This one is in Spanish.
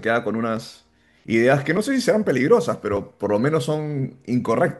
queda con unas ideas que no sé si serán peligrosas, pero por lo menos son incorrectas,